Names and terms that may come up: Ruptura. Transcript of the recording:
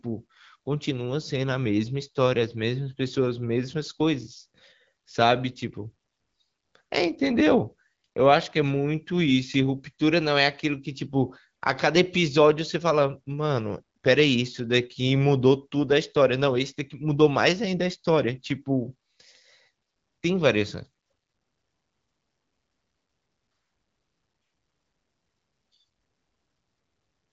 Tipo, continua sendo a mesma história, as mesmas pessoas, as mesmas coisas, sabe? Tipo. É, entendeu? Eu acho que é muito isso. E ruptura não é aquilo que, tipo, a cada episódio você fala, mano, peraí, isso daqui mudou tudo a história. Não, esse daqui mudou mais ainda a história. Tipo, tem variações.